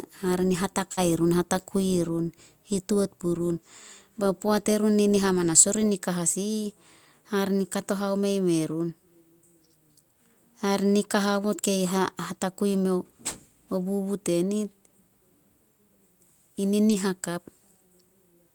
hare ni hatakui i run hituot purun, ba poat erun ninih hamanas orih, nika as ih hare haome ime run. Hare ne nika haobot kei ha- hatakui imeo bubu tenit i ninih hakap,